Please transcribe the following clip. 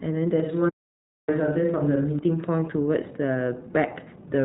and then that's one horizontally from the meeting point towards the back the